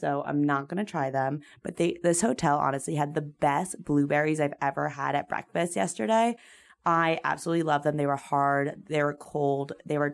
so I'm not going to try them. But they, this hotel honestly had the best blueberries I've ever had at breakfast yesterday. I absolutely love them. They were hard, they were cold, they were